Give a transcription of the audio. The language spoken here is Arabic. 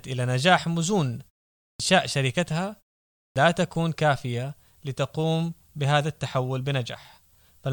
إلى نجاح مزون إنشاء شركتها لا تكون كافية لتقوم بهذا التحول بنجاح